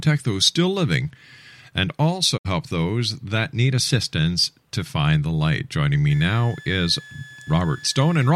those still living and also help those that need assistance to find the light. Joining me now is Robert Stone. And